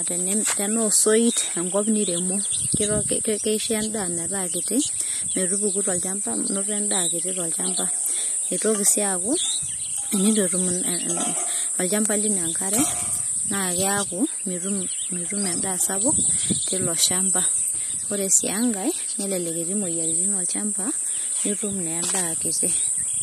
tena osoit enkop niremo, keisho endaa meeta kiti metupuku tolchamba noto endaa kiti tolchamba, etoki si akuu tenetu etum e e olchamba lino enkare na kiaku mitum endaa sapuk tilo shamba ore si enkae elelek eti imoyiaritin olchamba, nitum na endaa kiti.